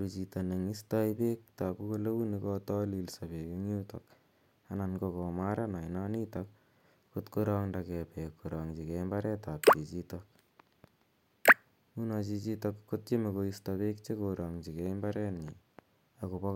chito neng'istai peek. Tagu kole uni kotolilsa peek eng' yutok anan kokomaran ainanitok kot ko randa gei peek korang'chigei mbaret ap chichitok. Nguno chichitok kotieme koista peek che korang'chigei imbaret nyi ako pa